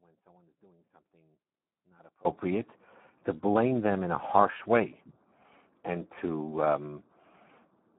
appropriate, to blame them in a harsh way and to um,